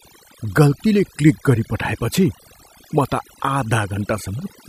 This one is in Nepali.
गल्तीले क्लिक गरिपठाएपछि म त आधा घन्टासम्म